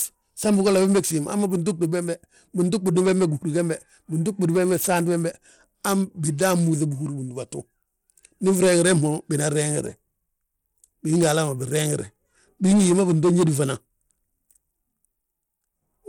sam bigolla beg siim, hamma bintuugdidi bembe, bintugbidi bembe gihúri gembe, bintugbidi bembe bsaant bembe, han bindan múuŧi húri bindaatu. Ndi fregirre mo binan reŋirre, bigi ngi hala ma binreeŋirre, bigi ngi hi ma binto ñede fana,